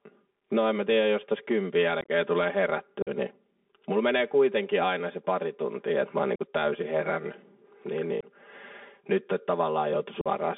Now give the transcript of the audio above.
no en mä tiedä, jos tos kympin jälkeen tulee herättyä, niin mulla menee kuitenkin aina se pari tuntia, että mä oon niinku täysin herännyt. Niin, niin. Nyt tavallaan joutu suoraan